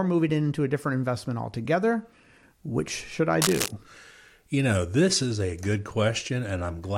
move it into a different investment altogether. Which should I do? You know, this is a good question, and I'm glad